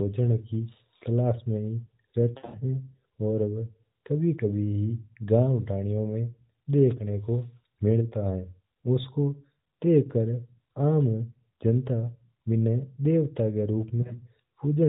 मिलता है। कणीय ब गांव धनिया म भी आया करे है। और मा बिने खाणो खवाया